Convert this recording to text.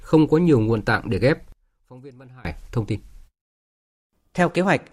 không có nhiều nguồn tạng để ghép. Phóng viên Văn Hải thông tin. Theo kế hoạch,